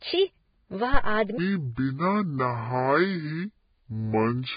छी! वह आदमी बिना नहाए ही मंच